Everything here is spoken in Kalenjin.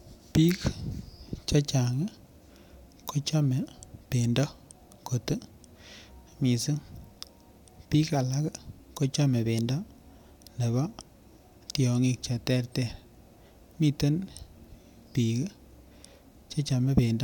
Biik che chang kochome pendo kot mising biik alak kochome pendo nebo tiong'ik che ter ter miten biik chechomei bendo